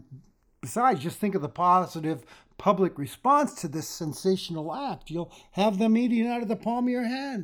besides, just think of the positive public response to this sensational act. You'll have them eating out of the palm of your hand.